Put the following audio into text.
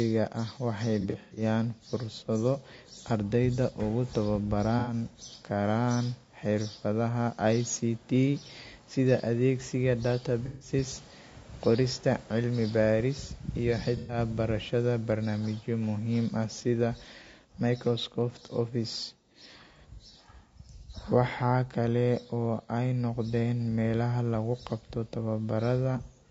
ah waxay bixiyan fursadho ardayda ugu tawabaran karan xirfadhaha ay ict sidha adeegsiga data bases qorista cilmi baris iyo hita barashadha barnamijya muhim ah sidha microscope office. waxa Kale oo ay noqden melaha laguqabto tawabaradha